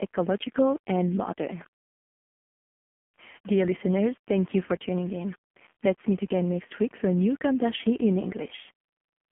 ecological and modern. Dear listeners, thank you for tuning in. Let's meet again next week for a new Com d'archi in English.